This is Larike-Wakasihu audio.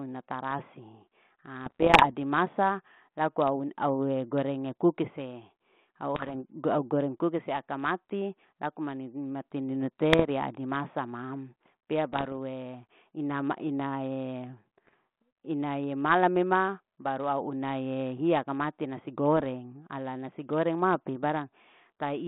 una tarasi ha pea adimasa laku au una. au gorenge kukise au goreng kukise kamati laku manihu mati ninu te laku adimasa mam pea barue inama inae. inae mala mema baru au unae hiya kamati nasi goreng ala nasi goreng ma barang taie,